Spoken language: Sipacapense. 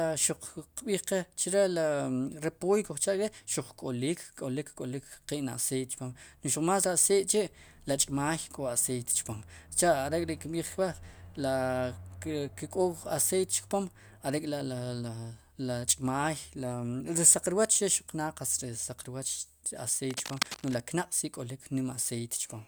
xuq qb'iij qe chre li pooy kujcha'qe xuq k'olik, k'olik qe'n aceite chpom no'j xuq más acite k'chi' la ch'maay k'o aceite chpom are' k'ri' kinb'iij wa' la ke k'o aceite chpom are'k'la' la la ch'maay la saq rwooch xuq naad ri saq rwoch naad aceite chpom no'j li knaq' si k'olik nim aceite chpom.